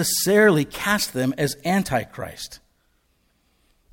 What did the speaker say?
necessarily cast them as antichrist.